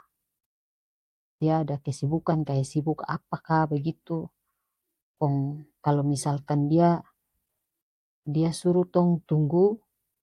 dia ada kesibukan kaya sibuk apakah bagitu kong kalu misalkan dia dia suru tong tunggu